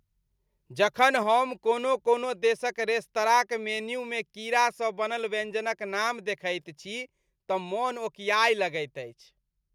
जखन हम कोनो कोनो देशक रेस्तराँक मेन्यूमे कीड़ासँ बनल व्यंजनक नाम देखैत छी तँ मन ओकिआए लगैत अछि।